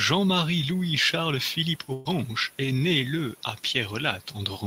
Jean-Marie Louis Charles Philippe Aurenche est né le à Pierrelatte, en Drôme